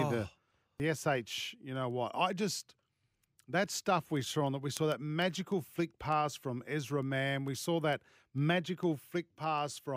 oh. the the sh. You know what? I just that stuff we saw on that we saw that magical flick pass from Ezra Mam. We saw that magical flick pass from